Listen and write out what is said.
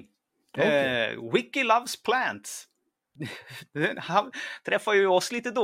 Okay. Eh, Wiki Loves Plants. han träffar ju oss lite